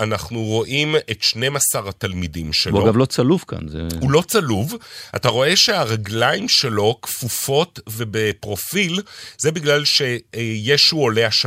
אנחנו רואים את 12 התלמידים שלו. הוא אגב לא צלוב כאן. זה... הוא לא צלוב, אתה רואה שהרגליים שלו כפופות ובפרופיל, זה בגלל שישו עולה